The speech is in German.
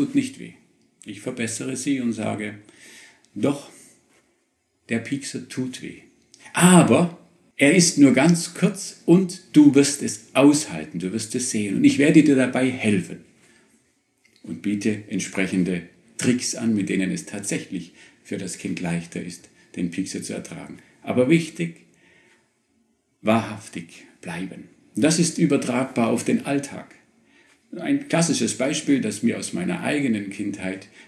tut nicht weh. Ich verbessere sie und sage, doch, der Piekser tut weh. Aber er ist nur ganz kurz und du wirst es aushalten, du wirst es sehen und ich werde dir dabei helfen und biete entsprechende Tricks an, mit denen es tatsächlich für das Kind leichter ist, den Pixel zu ertragen. Aber wichtig, wahrhaftig bleiben. Das ist übertragbar auf den Alltag. Ein klassisches Beispiel, das mir aus meiner eigenen Kindheit